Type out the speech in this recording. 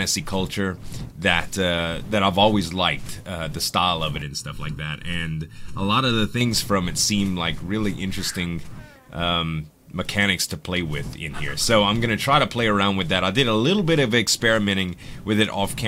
culture that uh, that I've always liked uh, the style of it and stuff like that. And a lot of the things from it seem like really interesting um, mechanics to play with in here. So I'm gonna try to play around with that. I did a little bit of experimenting with it off